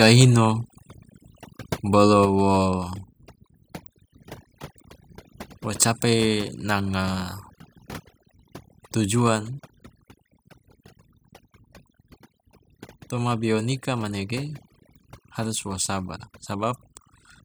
hino bolo wo wo capai nanga tujuan toma bionika manege harus wo sabar sabab